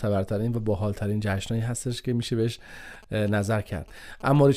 معتبرترین و باحالترین جشنهایی هستش که میشه بهش نظر کرد اما